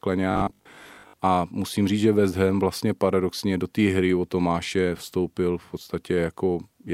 nějak. A musím říct, že West Ham vlastně paradoxně do té hry o Tomáše vstoupil v podstatě jako